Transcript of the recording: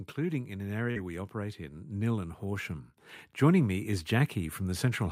including in an area we operate in, Nhill and Horsham. Joining me is Jackie from the Central Highlands